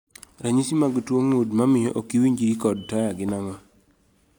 Ranyisi mag tuo gund mamio okiwinjri kod taya gin ang'o?